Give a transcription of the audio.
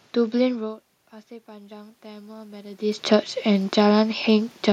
Dublin Road Pasir Panjang Tamil Methodist Church and Jalan Hang